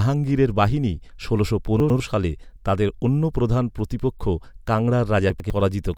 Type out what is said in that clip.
জাহাঙ্গীরের বাহিনী ষোলোশো পনেরো সালে তাদের অন্য প্রধান প্রতিপক্ষ কাংড়ার রাজাকে পরাজিত